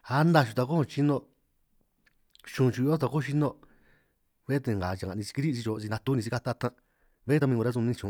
anaj xuj takó 'ngo xino' xun xuj hioó takó xinó', bé ta nga si cha'nga ni si kirí' si xo' natu ni si kata ttan', bé ta huin 'ngo rasun nun ninj xiñan'